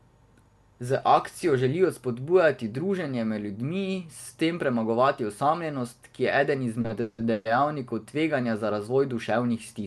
Z akcijo želijo spodbujati druženje med ljudmi in s tem premagovati osamljenost, ki je eden izmed dejavnikov tveganja za razvoj duševnih